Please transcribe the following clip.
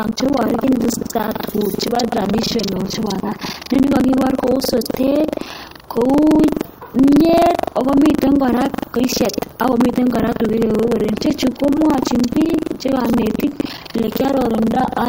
che iporu tuguk che tesetai chebo traditional chebo gaa , noni kakipor kou sotet, kou kimnyet, akomite kora uishet ako miten kora che kikorkonen chego. Chechu komwachin biik che kanetik ole kiarorindoi ak